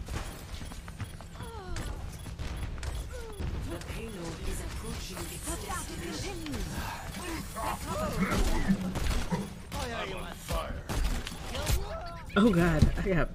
Oh god, I got